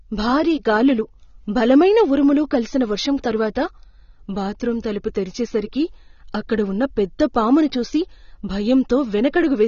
భారీ గాలులు, బలమైన ఉరుములు కలిసిన వర్షం తరువాత, బాత్రూమ్ తలుపు తెరిచేసరికి, అక్కడ ఉన్న పెద్ద పామును చూసి భయంతో వెనకడుగు